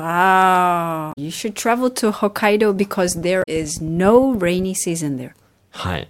Wow, you should travel to Hokkaido because there is no rainy season there. はい、